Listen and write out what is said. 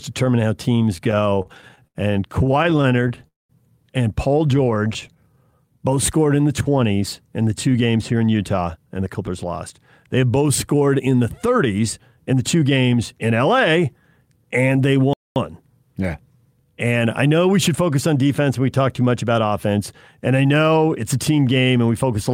determine how teams go. And Kawhi Leonard and Paul George both scored in the 20s in the two games here in Utah, and the Clippers lost. They have both scored in the 30s in the two games in LA, and they won. Yeah. And I know we should focus on defense and we talk too much about offense. And I know it's a team game and we focus a